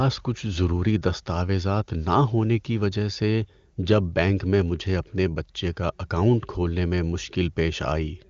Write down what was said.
پاس کچھ ضروری دستاویزات نہ ہونے کی وجہ سے جب بینک میں مجھے اپنے بچے کا اکاؤنٹ کھولنے میں مشکل پیش آئی